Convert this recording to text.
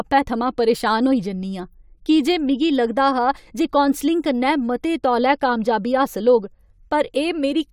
आपै थमां परेशान होई जन्नी आं की जे मिगी लगदा हा जे कौंसलिंग कन्नै मते तौले कामयाबी हासल होग, पर एह् मेरी